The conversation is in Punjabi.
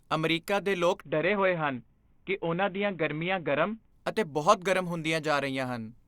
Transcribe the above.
ਅਮਰੀਕਾ ਦੇ ਲੋਕ ਡਰੇ ਹੋਏ ਹਨ ਕਿ ਉਨ੍ਹਾਂ ਦੀਆਂ ਗਰਮੀਆਂ ਗਰਮ ਅਤੇ ਬਹੁਤ ਗਰਮ ਹੁੰਦੀਆਂ ਜਾ ਰਹੀਆਂ ਹਨ।